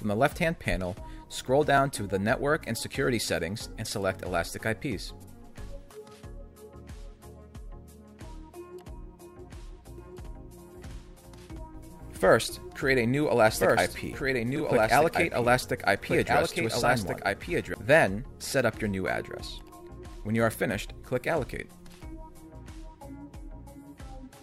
From the left-hand panel, scroll down to the Network and Security settings and select Elastic IPs. First, create a new Elastic IP click Allocate Elastic IP Address to assign one. Then, set up your new address. When you are finished, click Allocate.